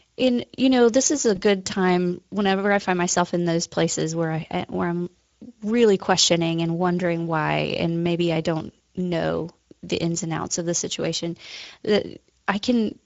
in you know this is a good time whenever I find myself in those places where I where I'm really questioning and wondering why and maybe I don't know the ins and outs of the situation that I can